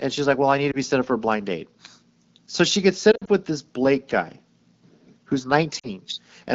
And she's like, well, I need to be set up for a blind date. So she gets set up with this Blake guy, who's 19, and